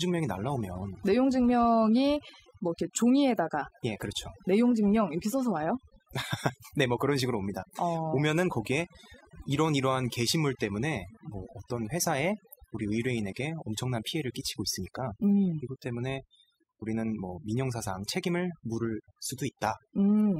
증명이 날라오면 내용 증명이 뭐 이렇게 종이에다가 예, 그렇죠. 내용 증명 이렇게 써서 와요? 네, 뭐 그런 식으로 옵니다. 어. 오면은 거기에 이런 이러한 게시물 때문에 뭐 어떤 회사에 우리 의뢰인에게 엄청난 피해를 끼치고 있으니까 음. 이것 때문에 우리는 뭐 민영사상 책임을 물을 수도 있다. 음.